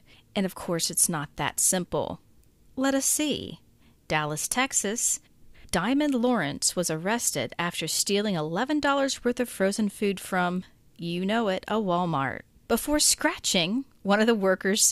And of course, it's not that simple. Let us see. Dallas, Texas. Diamond Lawrence was arrested after stealing $11 worth of frozen food from, you know it, a Walmart, before scratching one of the workers